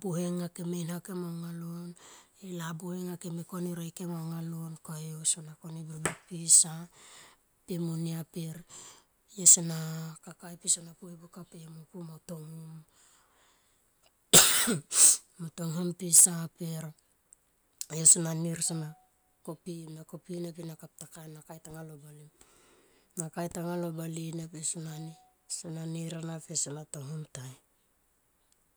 labuhe nga kem me inha kem aungaloi e labuhe nga kem me kem e roikem aungaloi koyu sona koni e birbir pisa pe monia per yo sona kakai per sona poe buka pe yo mo pu mo tonghum mo tonghum pisa per yosona nir sona kopi i na kopi i naper na kae tanga lo bale na kae tangalo bale na per sona nir ena per sona tonghum tai